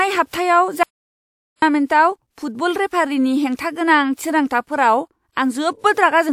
हाबथायाव टुर्नामेन्टआव football रेफारीनि हेंथा गोनां थिरांथाफोराव आं जोबोद रागा